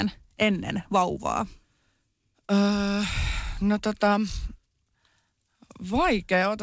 sen ennen vauvaa? Öö, no tota, vaikea, otas